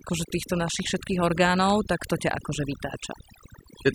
akože týchto našich všetkých orgánov, tak to ťa akože vytáča. Všetky